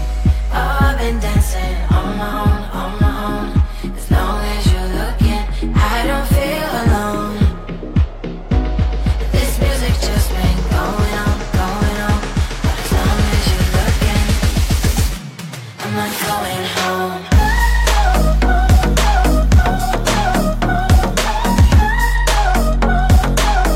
Oh, I've been dancing on my own.